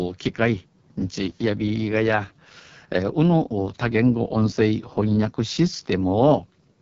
機械日やびがや、えうの多言語音声翻訳システムを